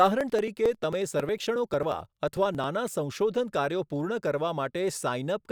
ઉદાહરણ તરીકે, તમે સર્વેક્ષણો કરવા અથવા નાના સંશોધન કાર્યો પૂર્ણ કરવા માટે સાઇન અપ